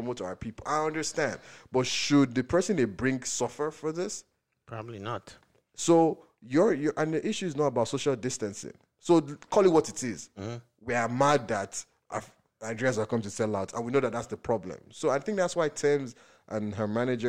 promote our people. I understand. But should the person they bring suffer for this? Probably not. So, you're, you're, and the issue is not about social distancing. So call it what it is. Uh-huh. We are mad that Andreas have come to sell out, and we know that that's the problem. So I think that's why Tems and her manager